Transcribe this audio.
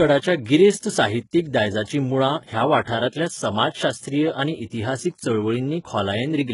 गिरेस्त साहित्यिक दायजाचीं मुळां ह्या वाठारांतल्या समाजशास्त्रीय आनी इतिहासीक चळवळींनी खोलायेन रिगल्यांत.